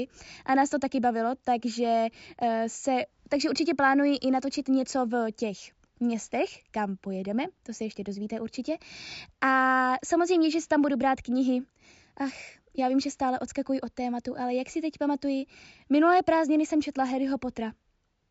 a nás to taky bavilo, takže uh, se, takže určitě plánuji i natočit něco v těch městech, kam pojedeme, to se ještě dozvíte určitě. A samozřejmě, že si tam budu brát knihy. Ach, já vím, že stále odskakuji od tématu, ale jak si teď pamatuji, minulé prázdniny jsem četla Harryho Pottera